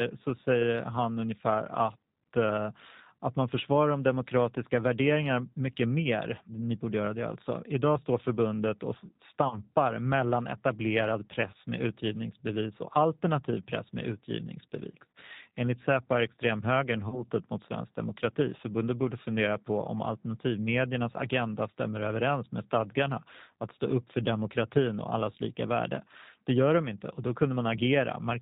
så säger han ungefär att att man försvarar de demokratiska värderingarna mycket mer. Ni borde göra det alltså. Idag står förbundet och stampar mellan etablerad press med utgivningsbevis och alternativ press med utgivningsbevis. Enligt Säpo är extremhögern hotet mot svensk demokrati. Förbundet borde fundera på om alternativmediernas agenda stämmer överens med stadgarna att stå upp för demokratin och allas lika värde. Det gör de inte och då kunde man agera,